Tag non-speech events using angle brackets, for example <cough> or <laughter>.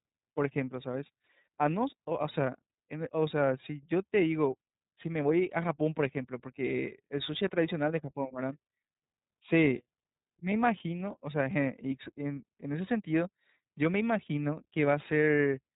por ejemplo, ¿sabes? A no, s- o, o sea, en- o sea, si yo te digo, si me voy a Japón, por ejemplo, porque el sushi es tradicional de Japón, ¿verdad? Sí, me imagino, o sea, <laughs> y s- en, en ese sentido, yo me imagino que va a ser